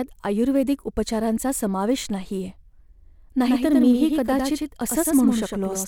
आयुर्वेदिक उपचारांचा समावेश नाहीये, नाहीतर मीही कदाचित असंच म्हणू शकलो